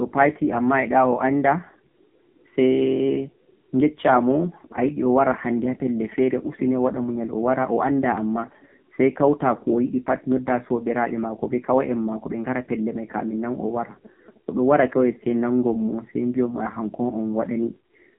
hautan amma yidao anda sai yacca moo a yidi waran hander wonde fere usainii wada munyal gel o waara o anda amma sai kauta ko be wa'en ma ben ghaara be waarta do don wara kawai sai naango sai jon mo o'n wada ni